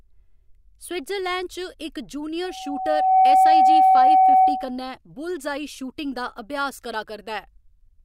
Switzerland च इक junior shooter SIG five fifty कन्नै बुलस्आई शूटिंग दा अभ्यास करा करदा ऐ।